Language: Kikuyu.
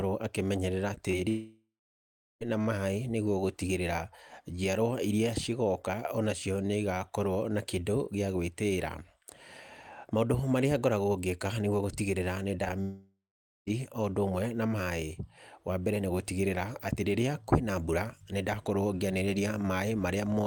akĩmenyerera tĩĩri na maĩ nĩguo gũtigĩrĩra njiarwa irĩa cigoka onacio nĩ igakorwo na kĩndũ gĩa gwĩtĩĩra. Maũndũ marĩa ngoragwo ngĩka nĩguo gũtigĩrĩra nĩ ndamenyerera o ũndũ ũmwe na maĩ: Wa mbere nĩ gũtigĩrĩra atĩ rĩrĩa kwĩna mbura nĩ ndakorwo ngĩanĩrĩria maĩ marĩa